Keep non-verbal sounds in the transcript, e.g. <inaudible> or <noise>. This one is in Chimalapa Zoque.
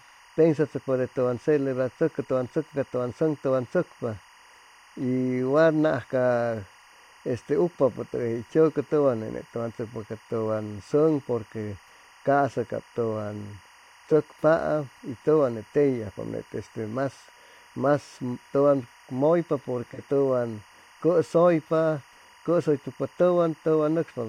pensachʉcpa de tʉwan celebrachʉcpa <hesitation> tʉwan sʉŋ tʉwan tzʉcpa y wat naj ca este ucpapʉtʉgay hʉy tzʉcʉ tʉwan net tʉwan tzʉcpa ca tʉwan sʉŋ porque ca'sa cap tʉwan tzʉcpaam y tʉwan ne tejiajpam mas mas tʉwan mʉypa porque tʉwan cʉsʉypa cʉsʉytucpa tʉwan tʉwan nʉcspaam